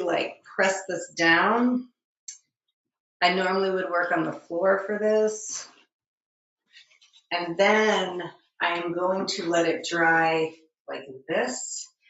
like press this down. I normally would work on the floor for this. And then I'm going to let it dry like this.